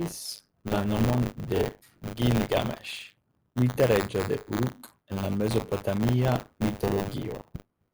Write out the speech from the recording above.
la nomon de Gilgameŝ, mita reĝo de Uruk en la mezopotamia mitologio.